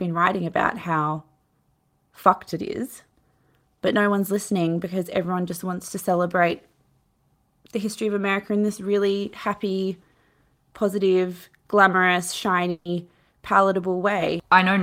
been writing about how fucked it is, but no one's listening because everyone just wants to celebrate the history of America in this really happy, positive, glamorous, shiny, palatable way. I know